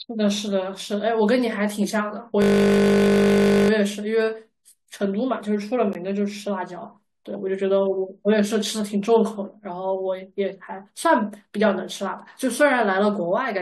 是的，是的，是的，哎，我跟你还挺像的，我也是，因为成都嘛，就是出了名的就是吃辣椒。对，我就觉得我我也是吃的挺重口的，然后我也还算比较能吃辣吧。就虽然来了国外，感